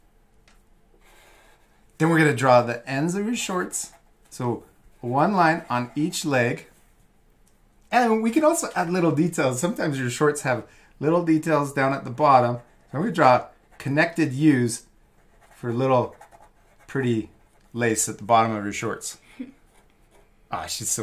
Then we're going to draw the ends of your shorts. So one line on each leg. And we can also add little details. Sometimes your shorts have little details down at the bottom. So I'm going to draw connected U's for little pretty lace at the bottom of your shorts. Ah, oh, she's so